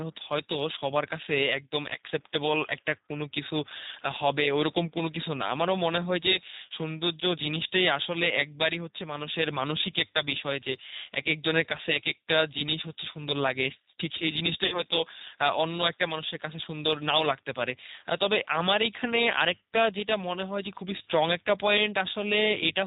হচ্ছে- হয়তো সবার কাছে একদম অ্যাকসেপ্টেবল একটা কোনো কিছু আহ, হবে ওরকম কোনো কিছু না আমারও মনে হয় যে সৌন্দর্য জিনিসটাই আসলে একবারই হচ্ছে মানুষের মানসিক একটা বিষয় যে এক একজনের কাছে এক একটা জিনিস হচ্ছে সুন্দর লাগে ঠিক সেই জিনিসটাই হয়তো আহ, অন্য একটা মানুষের কাছে সুন্দর নাও লাগতে পারে আহ, তবে আমার এখানে আরেকটা যেটা মনে হয় যে খুবই স্ট্রং একটা পয়েন্ট আসলে এটা